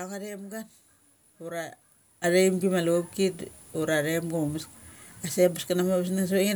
angnga thaimga ura athaimgi ma lu chop ki da, ura athaimga ma aumes de ambes ka na mu avas nung sava nge